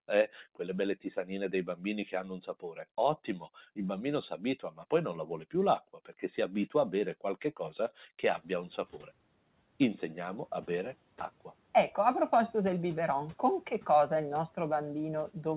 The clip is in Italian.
eh? quelle belle tisanine dei bambini che hanno un sapore, ottimo, il bambino si abitua, ma poi non la vuole più l'acqua perché si abitua a bere qualche cosa che abbia un sapore. Insegniamo a bere acqua. Ecco, a proposito del biberon, con che cosa il nostro bambino